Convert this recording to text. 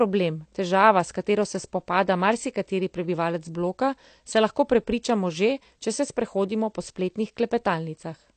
problem, težava, s katero se spopada marsikateri prebivalec bloka, se lahko prepričamo že, če se sprehodimo po spletnih klepetalnicah.